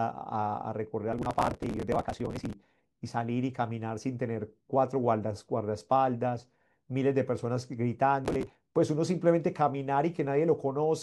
a, a- a recorrer alguna parte, ir de vacaciones y, y salir y caminar sin tener cuatro guardas, guardaespaldas, miles de personas gritándole, pues uno simplemente caminar y que nadie lo conozca